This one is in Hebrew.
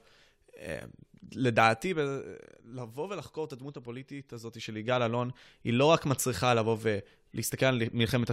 לדעתי, לבוא ולחקור את הדמות הפוליטית הזאת של יגאל אלון, היא לא רק מצריכה לבוא ו... להסתכל על מלחמת